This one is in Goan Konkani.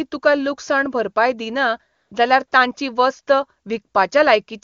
तुका लुकसाण भरपाय दिना जाल्यार तांची वस्त विकपाच्या लायकीची